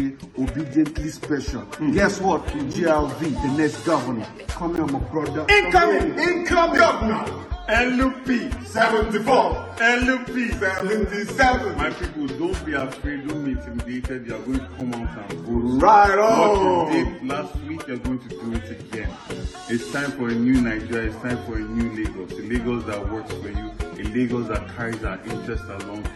Obidiently special. Mm. Guess what? GRV, the next governor. Come here, my brother. Incoming! Incoming! Governor! LP 74, LP 77. My people, don't be afraid, don't be intimidated. You are going to come out and vote. Right on. What you did last week, you are going to do it again. It's time for a new Nigeria. It's time for a new Lagos. A Lagos that works for you. A Lagos that carries our interests along.